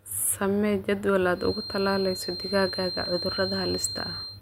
Samee jadwal aad uga tallaalayso digaagga cudurrada halista ah.